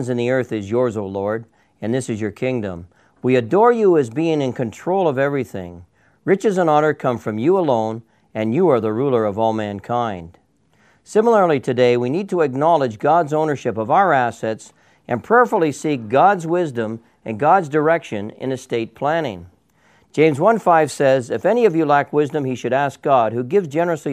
and the earth is yours, O Lord, and this is your kingdom. We adore you as being in control of everything. Riches and honor come from you alone, and you are the ruler of all mankind. Similarly, today we need to acknowledge God's ownership of our assets and prayerfully seek God's wisdom and God's direction in estate planning. James 1:5 says, If any of you lack wisdom, he should ask God, who gives generously